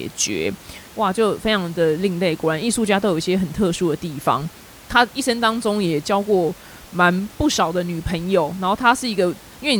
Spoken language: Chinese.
决。哇，就非常的另类。果然，艺术家都有一些很特殊的地方。他一生当中也交过蛮不少的女朋友。然后，他是一个，因为你知